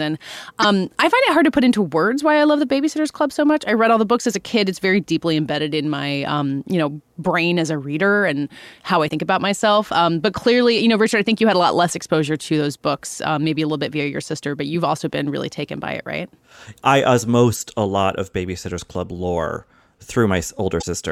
Um, I find it hard to put into words why I love The Babysitter's Club so much. I I read all the books as a kid. It's very deeply embedded in my, um, you know, brain as a reader and how I think about myself. Um, but clearly, you know, Richard, I think you had a lot less exposure to those books, um, maybe a little bit via your sister, but you've also been really taken by it, right? I osmosed a lot of Babysitters Club lore through my older sister.